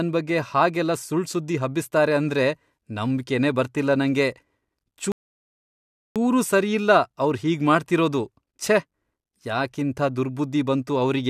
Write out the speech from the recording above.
ನನ್ ಬಗ್ಗೆ ಹಾಗೆಲ್ಲ ಸುಳ್ಳ್ ಸುದ್ದಿ ಹಬ್ಬಿಸ್ತಾರೆ ಅಂದ್ರೆ ನಂಬ್ಕೆನೇ ಬರ್ತಿಲ್ಲ ನಂಗೆ! ಚೂರೂ ಸರಿಯಲ್ಲ ಅವ್ರ್ ಹೀಗ್ ಮಾಡ್ತಿರೋದು.. ಛೇ! ಯಾಕಿಂಥ ದುರ್ಬುದ್ಧಿ ಬಂತು ಅವ್ರಿಗೆ.